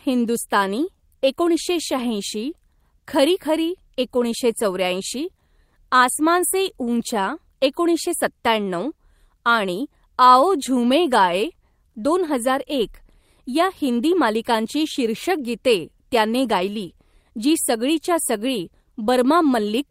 हिंदुस्तानी' एकोणीसशे शहाऐंशी, 'खरी खरी' एकोणीसशे चौऱ्याऐंशी, 'आसमान से ऊंचा' एकोणीसशे सत्त्याण्णऊ आणि 'आओ झूमें गाएं' दोन हजार एक या हिंदी मालिकांची शीर्षक गीते त्याने गायली, जी सगळीच्या सगळी बर्मा मल्लिक